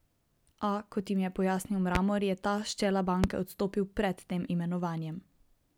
A, kot jim je pojasnil Mramor, je ta s čela banke odstopil pred tem imenovanjem.